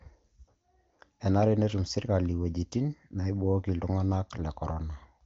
Enare netum sirkali iwuejitin naibooki iltung'anak le Corona